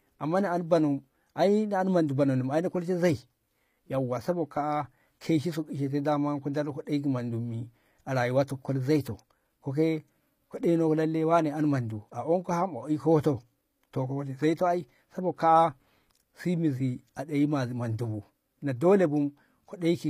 amma na an bano ai e da'an mendu banon mu ai kolshe zai yau wa saboka ke shi sau daman ku ɗalko ɗe shi mandu a rayuwa tu kol zai to ko ke ko ɗeno lalle wane an mandu a omko ham ko eko wo'oto to wali se to ai saboka se mizi ɗei man mizibu na dole bu ko ɗeishi